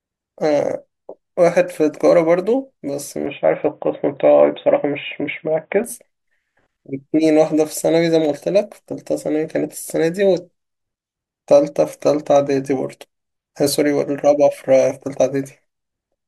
آه، واحد في تجارة برضو بس مش عارف القسم بتاعه إيه بصراحة مش مش مركز اتنين واحدة في ثانوي زي ما قلت لك في تالتة ثانوي كانت السنة دي والتالتة في تالتة إعدادي برضو آه، سوري الرابعة في في تالتة إعدادي